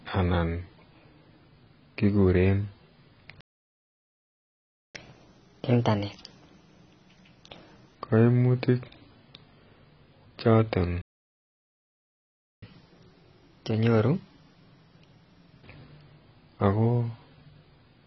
anan kikuren internet koimutik choton chenyoru Ako